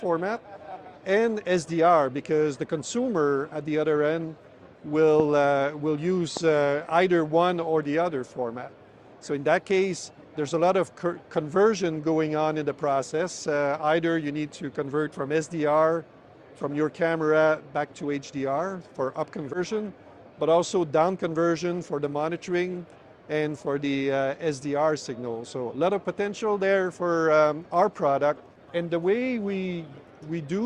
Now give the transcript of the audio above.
format and SDR because the consumer at the other end will, uh, will use uh, either one or the other format. So in that case, there's a lot of conversion going on in the process. Uh, either you need to convert from SDR, from your camera back to HDR for up conversion, but also down conversion for the monitoring and for the uh, SDR signal. So a lot of potential there for um, our product. And the way we, we do